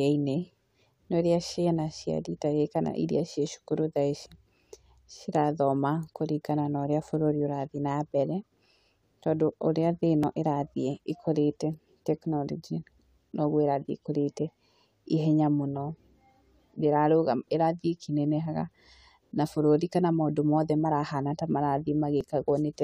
nĩ ũria ciana cia rita rĩrĩ kana iria ciĩ cukuru thaici cirathoma kũringana na ũrĩa bũrũri ũrathiĩ na mbere, tondũ ũrĩa thĩ ĩno ĩrathiĩ ikũrĩte tekinoronjĩ no guo ĩrathĩĩ ĩkũrĩte ihenya mũno, ndĩrarũgama, ĩrathiĩ ĩkĩnenehaga na bũrũri kana maũndũ mothe marahana ta marathiĩ magĩĩkagwo nĩ